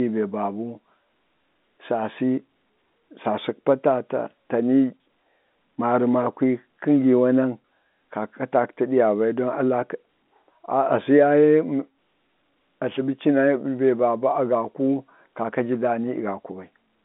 lii bee babuu sasi, sasək pata ta, tanii marəmakwiik kaŋngi wanak kaka tatkədiyabii don azayayee, aza bee babu agakuu kaka jə danii ii gaku bai